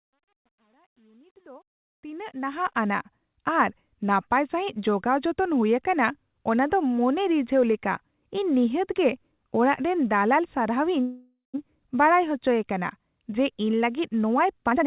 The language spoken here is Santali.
ᱱᱚᱶᱟ ᱵᱷᱟᱲᱟ ᱤᱭᱩᱱᱤᱴ ᱫᱚ ᱛᱤᱱᱟᱹᱜ ᱱᱟᱦᱟᱜ ᱟᱱᱟᱜ ᱟᱨ ᱱᱟᱯᱟᱭ ᱥᱟᱹᱦᱤᱡ ᱡᱚᱜᱟᱣ ᱡᱚᱛᱚᱱ ᱦᱩᱭ ᱟᱠᱟᱱᱟ ᱚᱱᱟᱫᱚ ᱢᱚᱱᱮ ᱨᱤᱡᱷᱟᱹᱣ ᱞᱮᱠᱟ ! ᱤᱧ ᱱᱤᱦᱟᱹᱛᱜᱮ ᱚᱲᱟᱜ ᱨᱮᱱ ᱫᱟᱞᱟᱞ ᱥᱟᱨᱦᱟᱣᱤᱧ ᱵᱟᱲᱟᱭ ᱦᱚᱪᱚᱭᱮ ᱠᱟᱱᱟ ᱡᱮ ᱤᱧ ᱞᱟᱹᱜᱤᱫ ᱱᱚᱶᱟᱭ ᱯᱟᱸᱡᱟ